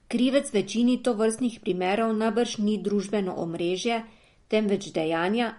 Krivec v večini tovrstnih primerov najbrž ni družbeno omrežje, temveč dejanja